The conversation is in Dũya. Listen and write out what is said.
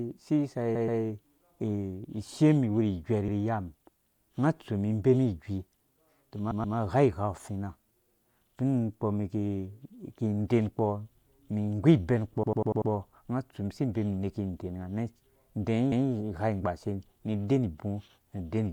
adi itoma unga